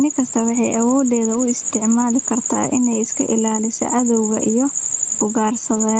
shaqaysta waxay awoodeeda u isticmaali kartaa inay iska ilaaliso cadawga iyo ugaarsadayaasha.